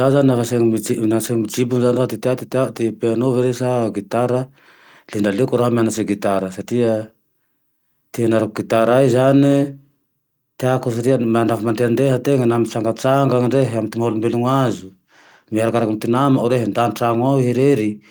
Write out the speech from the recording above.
zane naha asiny mijibone raha ty tea ty teako, piano ve re sa gitara, la naleoko raho mianatsy gitara satria, te hianarako gitara e teako satria nafa mandehandeha tena na mitsangatsangane rehe amy ty maha olombelony azo, arakarake amy ty namao rehe, mba antrano ao irery